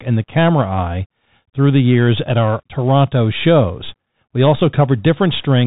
and The Camera Eye through the years at our Toronto shows. We also covered different strings,